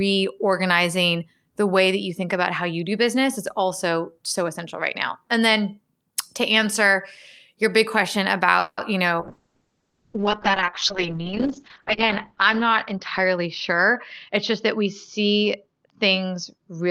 reorganizing – the way that you think about how you do business is also so essential right now. And then to answer your big question about, you know, what that actually means, again, I'm not entirely sure. It's just that we see things really